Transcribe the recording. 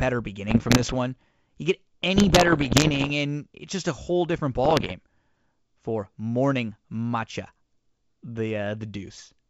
better beginning from this one. You get any better beginning, and it's just a whole different ball game for morning matcha the uh, the deuce